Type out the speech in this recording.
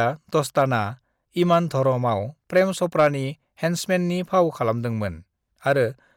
'दस्ताना', 'इमान धरम' आव प्रेम चपड़ानि हेन्समेननि फाव खालामदोंमो, आरो